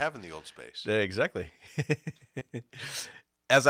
have in the old space. Yeah, exactly. As